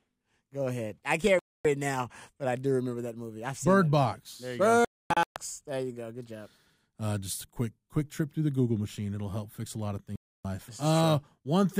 Go ahead. I can't it now, but I do remember that movie. I've seen Bird Box. Bird go. Box. There you go. Good job. Uh, just a quick quick trip through the Google machine. It'll help fix a lot of things life. Uh, one